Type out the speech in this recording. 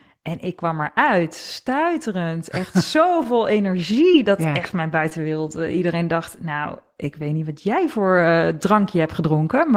En ik kwam eruit, stuiterend, echt zoveel energie, dat echt mijn buitenwereld, eh, iedereen dacht, nou, ik weet niet wat jij voor eh, drankje hebt gedronken,